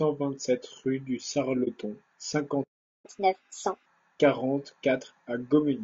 vingt-sept rue du Sarloton, cinquante-neuf, cent quarante-quatre à Gommegnies